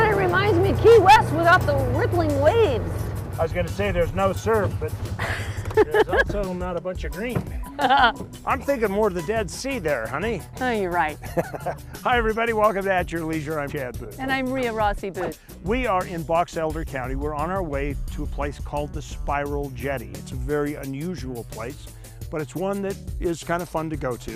in Key West without the rippling waves. I was gonna say there's no surf, but there's also not a bunch of green. I'm thinking more of the Dead Sea there, honey. Oh, you're right. Hi, everybody. Welcome to At Your Leisure. I'm Chad Booth. And I'm Ria Rossi Booth. We are in Box Elder County. We're on our way to a place called the Spiral Jetty. It's a very unusual place, but it's one that is kind of fun to go to,